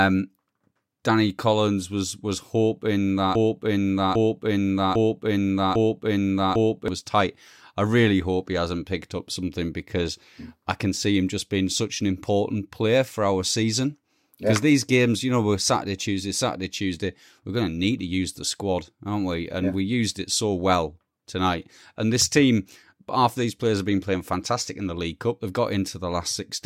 Um, Danny Collins was was hoping that was tight. I really hope he hasn't picked up something because mm. I can see him just being such an important player for our season. Because yeah. these games, you know, we're Saturday, Tuesday, Saturday, Tuesday. We're going to need to use the squad, aren't we? And yeah. we used it so well tonight. And this team, half these players have been playing fantastic in the League Cup. They've got into the last 16,